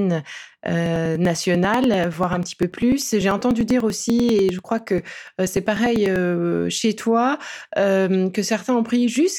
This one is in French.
nationale, voire un petit peu plus. J'ai entendu dire aussi, et je crois que c'est pareil chez toi, que certains ont pris jusqu'à